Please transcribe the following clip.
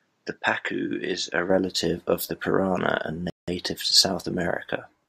The Pacu is a relative of the Pirana and native to South America.